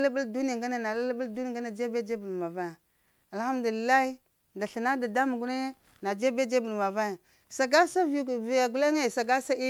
laləɓal duniya ŋgane, na laləɓəl duniya ŋgane na dzebe-dzebel muŋ va vaya alhamdulillahi nda sləna dadamuŋ lillahi nda sləna dadamuŋ guleŋe na dzebe-dzebeɗ muŋ va vaya. Sagassa viya guleŋe sagasa